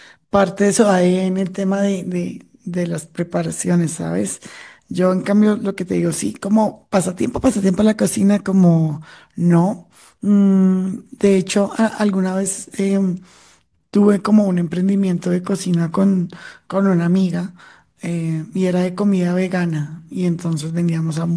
parte de eso ahí en el tema de, de, de las preparaciones, ¿sabes? Yo, en cambio, lo que te digo, sí, como pasatiempo, pasatiempo a la cocina, como no. Mm, de hecho, a- alguna vez em, tuve como un emprendimiento de cocina con, con una amiga eh, y era de comida vegana y entonces vendíamos